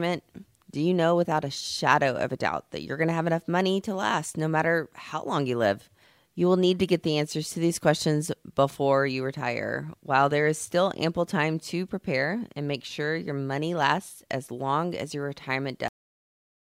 Do you know without a shadow of a doubt that you're going to have enough money to last no matter how long you live? You will need to get the answers to these questions before you retire. While there is still ample time to prepare and make sure your money lasts as long as your retirement does,